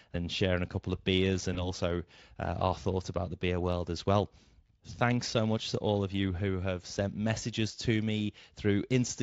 and sharing a couple of beers and also uh, our thoughts about the beer world as well. Thanks so much to all of you who have sent messages to me through